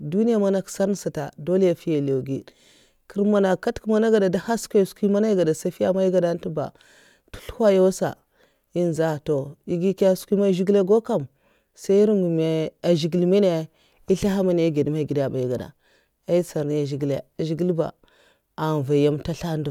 Duniya'mana nkisar na' sata doleya nfiya nlew ged nkr ga man nkatak agada da nhaskey skwi mana ai gada sa nfiya ma egeda nteba nzlughyaun sa ehn nza to eh gyi kyw skwi man zhigile n'gau kam nsai man ehn rungwumadzin zhigile mana eh slaha mana ai ged ma egida bay eh gada ntsèn nri zhigile ehn van nyem ntasla